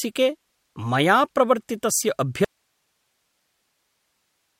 मया प्रवर्त्तितस्य अभ्यर्थिनः